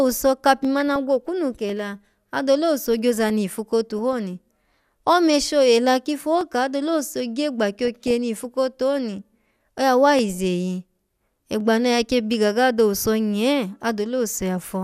owuso, kapi ma na gwokwunu kela, adole owuso gyoza ni yifu kotu ho ni, ome sho yela kifu ho ka adole owuso gyegba kyokye ni yifu kotu ho ni, oya wa hiza iya egba noya kye byiga ga do owuso nye, adole owuso ya fo